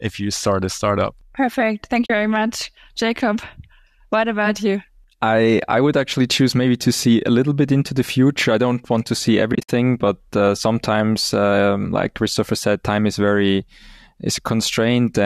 if you start a startup. Perfect. Thank you very much, Jakob. What about you? I, I would actually choose maybe to see a little bit into the future. I don't want to see everything, but uh, sometimes, um, like Christopher said, time is very is constrained